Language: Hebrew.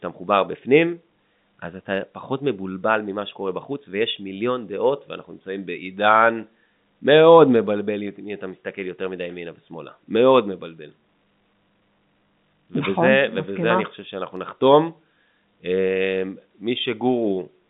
מחובר בפנים, אז אתה פחות מבולבל ממה שקורה בחוץ, ויש מיליון דעות, ואנחנו נמצאים בעידן מאוד מבלבל, אם אתה מסתכל יותר מדי ימינה ושמאלה. מאוד מבלבל. נכון, ובזה, מסכימה. ובזה אני חושב שאנחנו נחתום. אה, מי שגורו